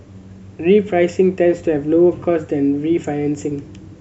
repricing tends to have lower cost than refinancing